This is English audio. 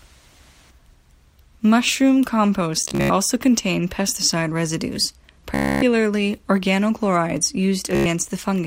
Mushroom compost may also contain pesticide residues, particularly organochlorides used against the fungus